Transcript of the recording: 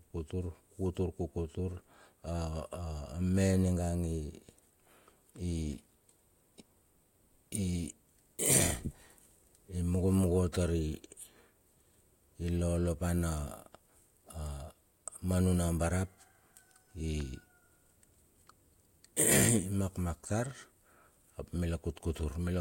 kukutur kukutur kukutur a a a me ninga i i i i mugo mugo tari lolopa na a, ma nona barat i makmak tar ap mila kukutur, mila